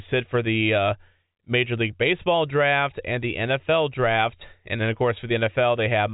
sit for the uh, Major League Baseball draft and the NFL draft. And then, of course, for the NFL, they have